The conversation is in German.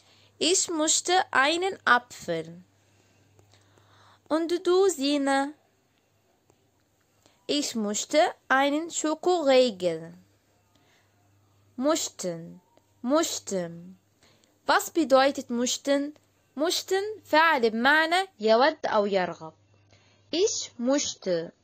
Ich musste einen Apfel. Und du, Sina? Ich musste einen Schokoriegel. Mussten, mussten. Was bedeutet mussten? mussten فعل بمعنى يود أو يرغب. Ich musste.